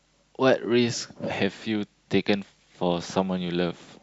what risk have you taken for someone you love